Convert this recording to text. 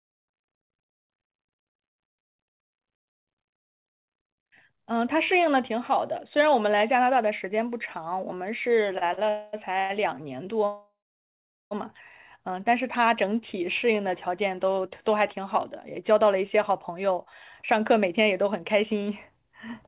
嗯，他适应的挺好的，虽然我们来加拿大的时间不长，我们是来了才两年多嘛，嗯，但是他整体适应的条件都都还挺好的，也交到了一些好朋友，上课每天也都很开心。